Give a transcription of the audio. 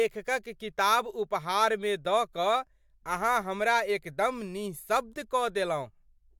लेखकक किताब उपहारमे दऽ कऽ अहाँ हमरा एकदम निःशब्द कऽ देलहुँ।